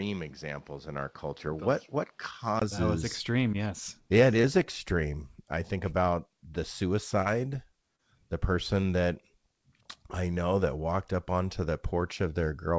examples in our culture. Those, what what causes That was extreme, yes. Yeah, it is extreme. I think about the suicide, the person that I know that walked up onto the porch of their